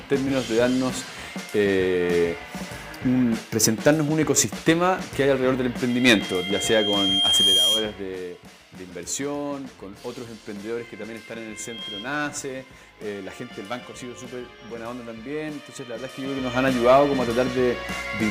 términos de darnos eh, presentarnos un ecosistema que hay alrededor del emprendimiento, ya sea con aceleradores de, inversión, con otros emprendedores que también están en el centro NACE, eh, la gente del banco ha sido súper buena onda también, entonces la verdad es que yo nos han ayudado como a tratar de,